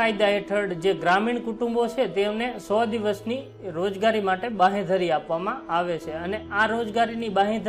કાયદા હેઠળ જે ગ્રામીણ કુટુંબો છે તેમને સો દિવસની રોજગારી માટે બાંહેધરી આપવામાં આવે છે અને આ રોજગારીની બાંહેધરી